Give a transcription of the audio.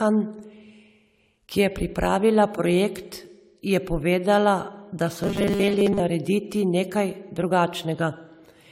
ki je pripravila projekt, je povedala, da so želeli narediti nekaj drugačnega,